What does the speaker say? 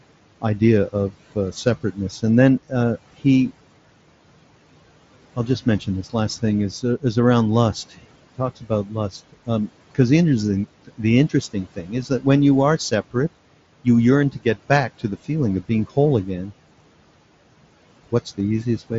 idea of uh, separateness, and then uh, he. I'll just mention this last thing is uh, is around lust. He talks about lust because um, the interesting the interesting thing is that when you are separate, you yearn to get back to the feeling of being whole again What's the easiest way